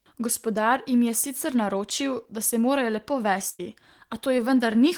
Gospodar jim je sicer naročil, da se morajo lepo vesti, a to je vendar